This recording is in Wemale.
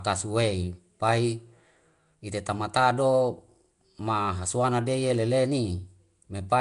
akasuwei. Pai ite tamata do ma hasuana de yelele ni, me pai